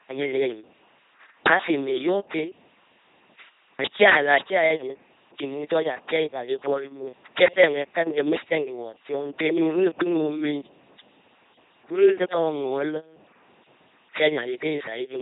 knyull yenyuh kasin yeyote achah lehachahenyuh kimuktohchan keyh pat keporyot ketemekan kemistenyih kiwotyon tehnyorunah kigh nyomenyih kurel tah toh mwooh lah kenyanetenyih sahii